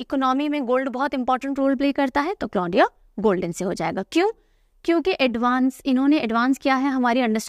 economy में gold बहुत important role play करता है तो क्लॉडिया गोल्डन से हो जाएगा क्यों क्योंकि एडवांस इन्होंने एडवांस किया है हमारी अंडरस्टैंडिंग